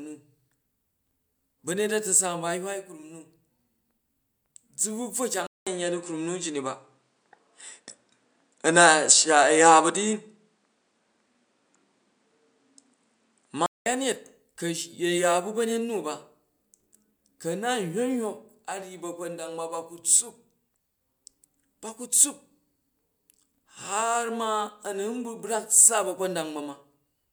nu, ba̱nyet a̱ta̱sa nba a̱ hywai krum nu, zu bvu bvwo kyang a na̱ n yya di krum nu ji ni ba, a̱ na shya a̱ ya ba̱duyin, ma a̱yanyet ku a̱ ya bu ba̱nyet nu ba, ku a̱ na nhyok u̱ hyok a ryyi ba̱kpa̱ndang ba ba ku tsuup ba ku tsuup, havi ma, a na n ba̱ brak tssa ba̱kpa̱ndang ba ma,